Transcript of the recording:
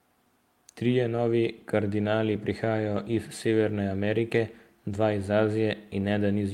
Trije novi kardinali prihajajo iz Severne Amerike, dva iz Azije in eden